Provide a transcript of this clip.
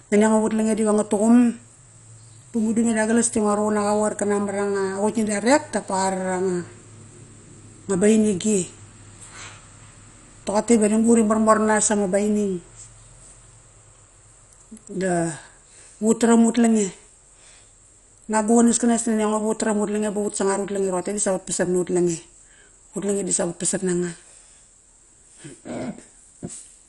Nani ango iva ut lange diva nga tuqum. Ba madu me Douglas da ngua ruqum noqa iva qoir kana, diva qoir kana mar anga qutk nadarek dap va qa rat anga Bainigi. Toqote, iva uri marmar nas ama Baining. Da ut taram ut lange. Anga gu qanaskanas di naniango iva ut taram ut lange bava ut sangar ut lange roqote disa vatpasat nut lange ut lange disa vatpasat nanga.